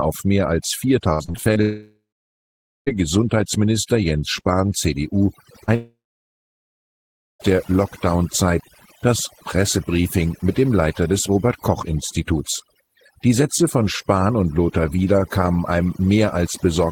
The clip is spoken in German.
auf mehr als 4000 Fälle Gesundheitsminister Jens Spahn (CDU) eine der Lockdown-Zeit, das Pressebriefing mit dem Leiter des Robert-Koch-Instituts. Die Sätze von Spahn und Lothar Wieler kamen einem mehr als besorgten